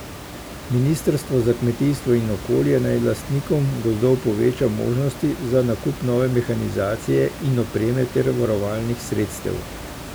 Ministrstvo za kmetijstvo in okolje naj lastnikom gozdov poveča možnosti za nakup nove mehanizacije in opreme ter varovalnih sredstev.